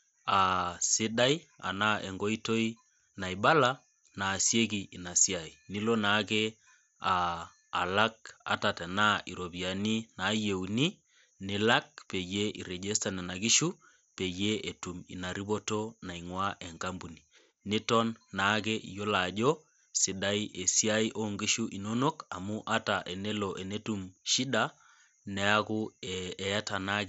sidai anaa naibala naasikoi ina siai ,nilo naake alak ata tena ropiyiani nayieuni nilak peyie iregesta nena kishu peyie etum inaripoto naingua enkampuni niton naake iyiolo ajo sidai esiai oonkishu inonok amu ata tenelo netum shida neeku eeta naake